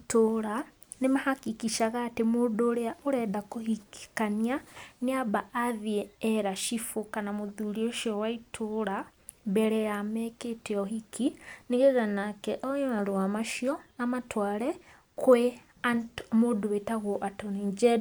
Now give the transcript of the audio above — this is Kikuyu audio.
itũra nĩ ma hakikisha ga atĩ mũndũ ũrĩa ũrenda kũhikania nĩ amba athiĩ era cibũ kana mũthuri ũcio wa ĩtũra mbere ya mekĩte ũhiki, nĩgetha nake oe marũa macio amatware kwĩ mũndũ wĩtagwo attorney